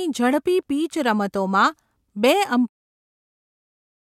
ઝડપી પિચ રમતોમાં બે અમ્પાયરોના સમુદાયનો